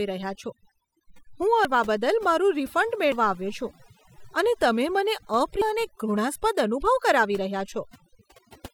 રહ્યા છો? હું કરવા બદલ મારું રિફંડ મેળવવા આવ્યો છું અને તમે મને અપ્રિય અને ઘૃણાસ્પદ અનુભવ કરાવી રહ્યા છો.